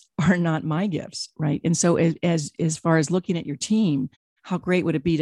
are not my gifts right and so as as far as looking at your team how great would it be to